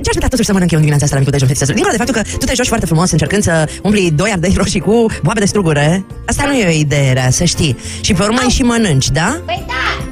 ce aș putea totuși să mănânc eu în dimineața asta la micul dejun, fetițezul? Dincolo de faptul că tu te joci foarte frumos încercând să umpli doi ardei roșii cu boabe de strugure, asta nu e o idee rea, să știi. Și pe urmă și mănânci, da? Păi da!